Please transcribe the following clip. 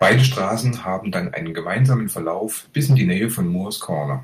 Beide Straßen haben dann einen gemeinsamen Verlauf bis in die Nähe von Moores Corner.